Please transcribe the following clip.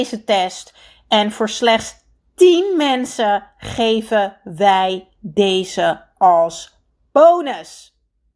deze test. En voor slechts 10 mensen geven wij deze als bonus.